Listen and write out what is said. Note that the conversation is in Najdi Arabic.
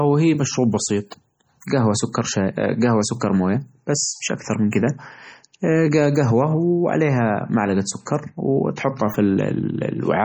الصراحة، ماتح-ماتوقعت أن المغرب كدا چميلة مرة، يعنى كنت أسمع دائما عن المغرب بس أحسبها دولة